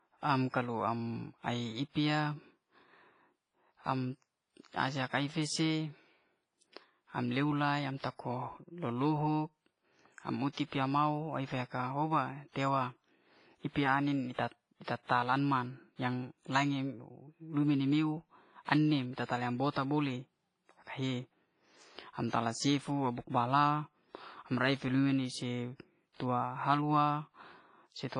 Am'kalu am ai ipi'ya, am kai'fi si am leuwla am'tako do lu'hu am'uti tia mahu ai'feaka hoba te'wa ipi'ai'nin ita- ta- talan'man yang lain lunu'ni miuw an'nim ta ta'lam bouta boleh wa ka he am'tala sifu abu'bala am'rai fil'luni se tua halwa, se